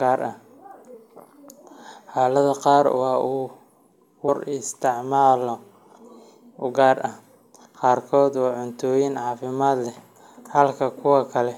gaar ah, xaalado gaar ah oo uu ku koro, iyo isticmaalyo u gaar ah. Qaarkood waa cuntooyin caafimaad leh, halka kuwo kale